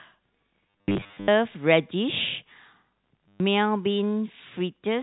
Preserved Radish Mung Bean Fritters